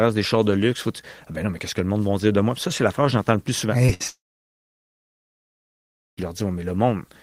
des chars de luxe, faut Ah ben non, mais qu'est-ce que le monde va dire de moi? ça, c'est la phrase que j'entends le plus souvent. Eh, leur dis, oh, mais le monde,